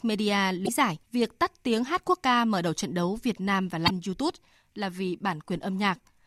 Media lý giải việc tắt tiếng hát quốc ca mở đầu trận đấu Việt Nam và Lào trên YouTube là vì bản quyền âm nhạc,